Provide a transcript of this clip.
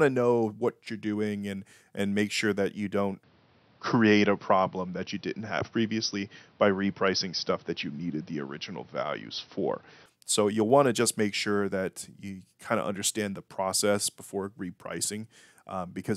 to know what you're doing and and make sure that you don't create a problem that you didn't have previously by repricing stuff that you needed the original values for. So you'll want to just make sure that you kind of understand the process before repricing um, because